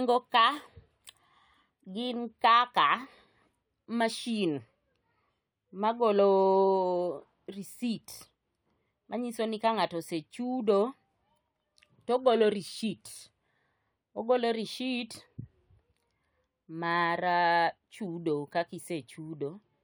nengo ka gin kaka mashin ma golo receipt manyiso ni ka ng'ato osechudo to ogolo receipt, ogolo receipt mar chudo kaka isechudo,